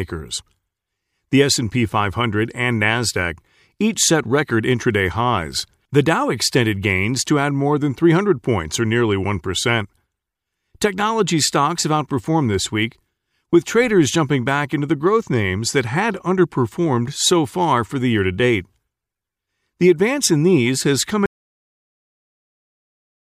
lawmakers. The S&P 500 and Nasdaq each set record intraday highs. The Dow extended gains to add more than 300 points or nearly 1%. Technology stocks have outperformed this week, with traders jumping back into the growth names that had underperformed so far for the year to date. The advance in these has come